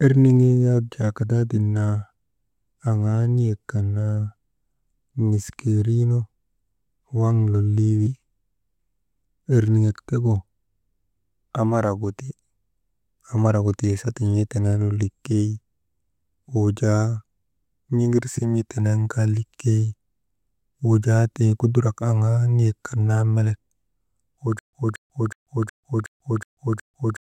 Erniŋee yak jaa kadaadin naa, aŋaa niyek kan naa nikeeriinun waŋ lolii wi erniŋek tegu amaraguti, amaragu tii satin̰ii tenee likey, n̰igirsimii tenee kaa likey, wujaa kudukark aŋaa niek kan naa melek, wujaa